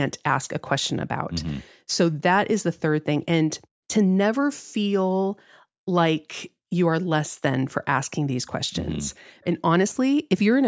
ask a question about. Mm-hmm. So that is the third thing. And to never feel like you are less than for asking these questions. Mm-hmm. And honestly, if you're in a